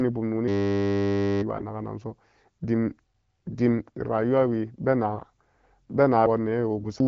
bum noniga wiiwa nagan nanso dim dim rayuwa we bena newobu su'u